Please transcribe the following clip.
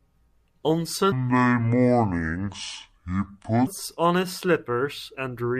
On Sunday mornings, he puts on his slippers and